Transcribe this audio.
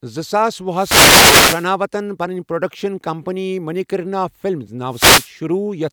زٕساس وُہَس منٛز کوٚر رناوتَن پنٕنۍ پروڈکشن کمپنی منیکرنیکا فلمز ناوٕ سۭتۍ شروٗع یَتھ